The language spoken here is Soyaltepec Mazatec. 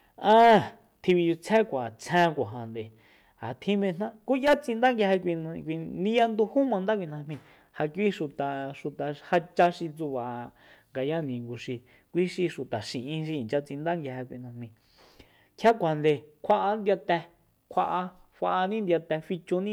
aa tjiminchyitsjaekua tsjenkuajande ja tjin mejna ku ya tsinda nguije kuinakui ni'ya ndujú jmamanda kui najmíi ja kui xuta. xuta já cha xi tsuba ngaya ninguxi kui xi xuta xi'in xi inchya tsinda nguije kui najmi kjia kuajande kjua¿á ndiyate kjua'a fa'aní ndiyate